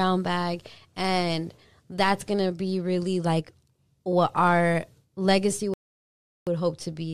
Brown Bag. And that's gonna be really like what our legacy would hope to be